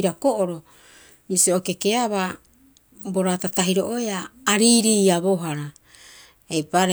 kirako'oro. Bisio o ekeabaa bo raata tahiro'oeaa, a riiriiabohara. Eipaareha